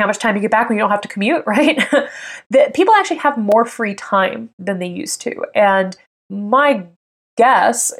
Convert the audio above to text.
how much time you get back when you don't have to commute, right? that people actually have more free time than they used to. And my guess